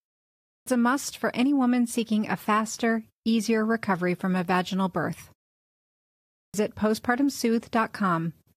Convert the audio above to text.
It's a must for any woman seeking a faster, easier recovery from a vaginal birth. Visit postpartumsoothe.com.